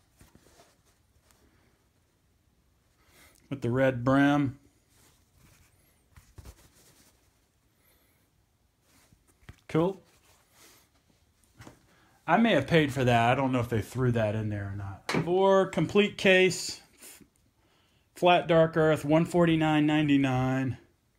With the red brim. Cool. I may have paid for that. I don't know if they threw that in there or not. For complete case, flat dark earth, one forty nine ninety nine,